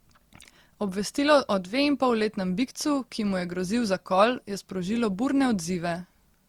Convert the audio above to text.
Obvestilo o dveinpolletnem bikcu, ki mu je grozil zakol, je sprožilo burne odzive.